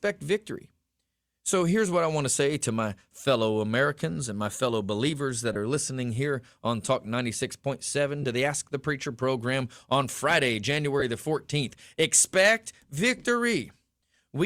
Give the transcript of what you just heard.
expect victory. So here's what I want to say to my fellow Americans and my fellow believers that are listening here on Talk 96.7 to the Ask the Preacher program on Friday, January the 14th. Expect victory. We